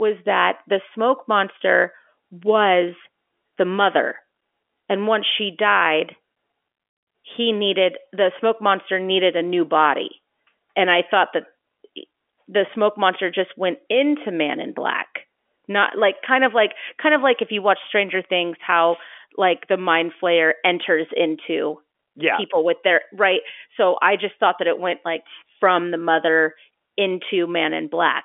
was that the smoke monster was the mother and once she died he needed the smoke monster needed a new body and I thought that the smoke monster just went into man in black not like kind of like kind of like if you watch stranger things how like the mind flayer enters into yeah. people with their right so i just thought that it went like from the mother into man in black